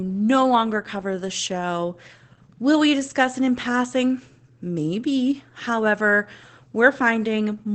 no longer cover the show. Will we discuss it in passing? Maybe. However, we're finding